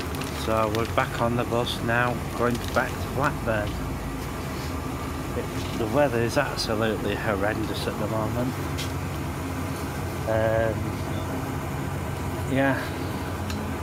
so we're back on the bus now, going back to Blackburn. It, the weather is absolutely horrendous at the moment. Um, yeah